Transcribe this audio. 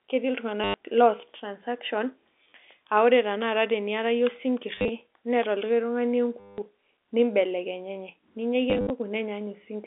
ketii iltung'anak loas transaction aa ore tenakata teniata iyie osinkiri neata likae tung'ani ekuku nibelekenyenye ninya iyie ekuku nenya ninye osinkiri.